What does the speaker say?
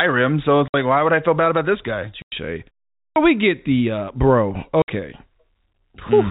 Skyrim. So it's like, why would I feel bad about this guy? Touche. we get the uh, bro. Okay. Mm.